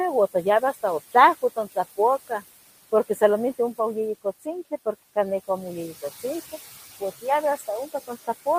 utoyabi hasta utlahcu tuntlapouaca, porque solamente ompa oyaya cutzintli, porque nica uyamo ehco utzintli, ua tiabe hasta ompa tontlpouacah,